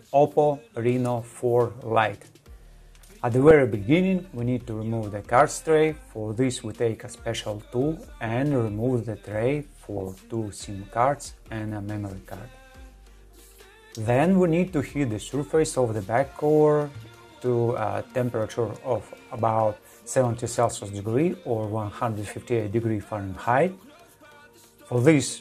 Oppo Reno 4 Lite. At the very beginning we need to remove the card tray, for this we take a special tool and remove the tray for two SIM cards and a memory card. Then we need to heat the surface of the back cover to a uh, temperature of about 70 Celsius degree or 158 degree Fahrenheit. For this